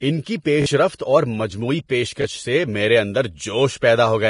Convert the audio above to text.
ان کی پیش رفت اور مجموعی پیشکش سے میرے اندر جوش پیدا ہو